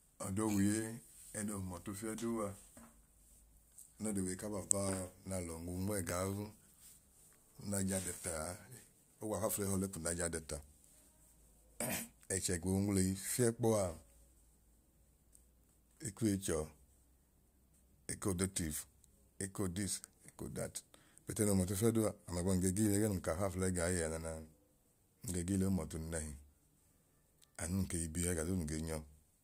Ọdoo wiye ẹnoo hum ọtu fiẹduu a anu w'ọdo wiye k'obaabaa n'alọ nwu nmẹẹgaa u unaija dẹltaa. Owa afaafulẹyi a ehọọ le ku naija dẹlta, ẹchẹ gboo nwuleyi fiẹ kpọ a ekwiyee chọọ ekoo netiv ekoo ekoo this ekoo that but ọda noo hum ọtu fiẹduu a amia abọim ge giili ẹgẹẹ nun ka afaafulẹyi gaa yẹ ananaa, nge giili ohum ọtu nẹhi anun nun kei bia ẹga duu nun ge nyọọ